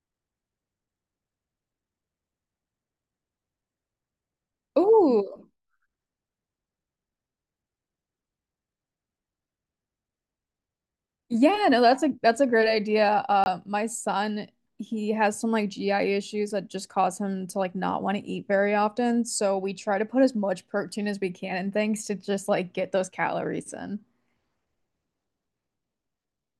Ooh. Yeah, no, that's a that's a great idea. Uh, my son, he has some like GI issues that just cause him to like not want to eat very often. So we try to put as much protein as we can in things to just like get those calories in.